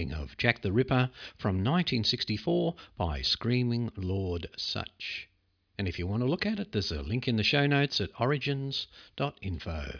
of Jack the Ripper from 1964 by Screaming Lord Sutch. And if you want to look at it, there's a link in the show notes at origins.info.